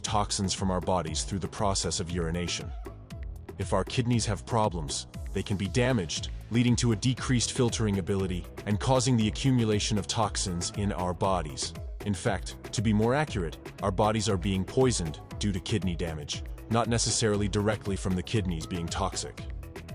toxins from our bodies through the process of urination. If our kidneys have problems, they can be damaged, leading to a decreased filtering ability and causing the accumulation of toxins in our bodies. In fact, to be more accurate, our bodies are being poisoned due to kidney damage, not necessarily directly from the kidneys being toxic.